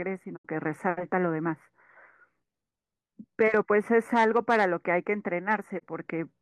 sino que resalta lo demás. Pero pues es algo para lo que hay que entrenarse, porque